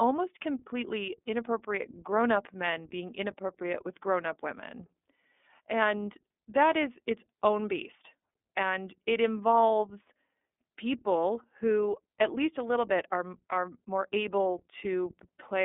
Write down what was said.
almost completely inappropriate grown up men being inappropriate with grown up women. And that is its own beast. And it involves people who, at least a little bit, are, are more able to play